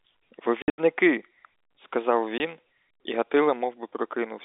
— Вивідники, — сказав він, і Гатило мовби прокинувся.